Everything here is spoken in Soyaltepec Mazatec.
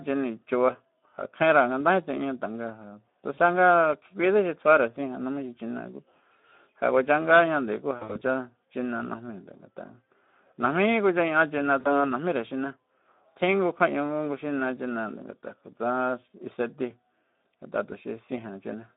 mámachine chuba ja kjaenra nga ndají tsi'iña tanga ja tuxa nga kuitse xi tsjuare sijen najmi xi chine ja kuacha ngáñande ku ja kuacha chiune najminde ngat'a najmíjí kucha ña'a chine najmíre xine tjin ngu kja'ñu nga ngungu xine chine ngat'a tsanga isetíi ngat'a tuxi sijen chiné